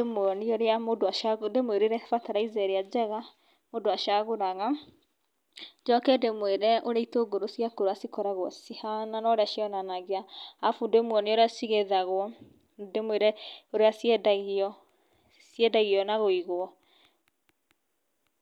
ndĩmwĩrĩre bataraitha ĩrĩa njega mũndũ acagũraga njoke ndĩmwĩre ũrĩa itũngũrũ cia kũrũ cikoragwo cihana na ũrĩa cionanagia alafu ndĩmwonie ũrĩa cigethagwo ndĩmwĩre ũrĩa ciendagio, ciendagio na wũigũ.